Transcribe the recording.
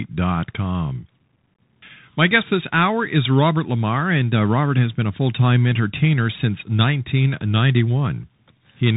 My guest this hour is Robert Lamar, and uh, Robert has been a full time entertainer since 1991. He